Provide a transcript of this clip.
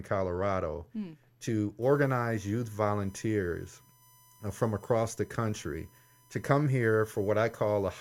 Colorado mm to organize youth volunteers uh, from across the country to come here for what I call a